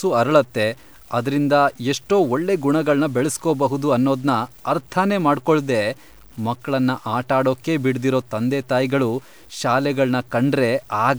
ಅರಳತ್ತೆ, ಅದ್ರಿಂದ ಎಷ್ಟೋ ಒಳ್ಳೆ ಗುಣಗಳ್ನ ಬೆಳೆಸ್ಕೋಬಹುದು ಅನ್ನೋದ್ನ ಅರ್ಥನೇ ಮಾಡ್ಕೊಳ್ದೇ ಮಕ್ಳನ್ನ ಆಟಾಡೋಕ್ಕೇ ಬಿಡ್ದಿರೋ ತಂದೆತಾಯ್ಗಳು, ಶಾಲೆಗಳ್ನ ಕಂಡ್ರೇ